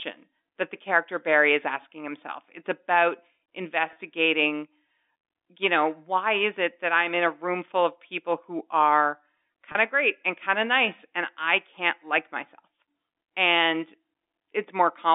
that the character Barry is asking himself. It's about investigating, you know, why is it that I'm in a room full of people who are kind of great and kind of nice and I can't like myself? And it's more